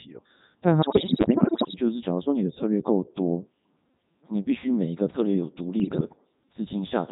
题哦，但它会衍生另外一个问题，就是假如说你的策略够多。你必须每一个策略有独立的资金下